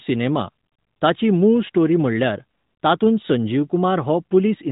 Cinema. ताची मूळ story म्हणल्यार, तातूंत संजीव कुमार हो पुलीस